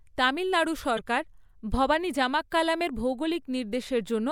তামিলনাড়ু সরকার ভবানী জামাক্কালামের ভৌগলিক নির্দেশের জন্য